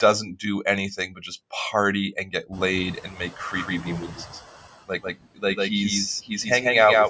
doesn't do anything but just party and get laid and make creepy movies. Like like he's he's hanging out with